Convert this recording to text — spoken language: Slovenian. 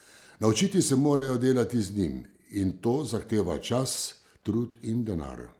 Naučiti se morajo delati z njim, in to zahteva čas, trud in denar.